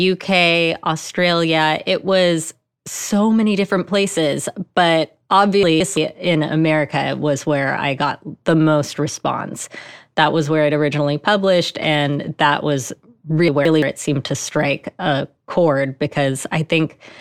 UK, Australia. It was so many different places, but obviously in America was where I got the most response. That was where it originally published, and that was really where it seemed to strike a chord because I think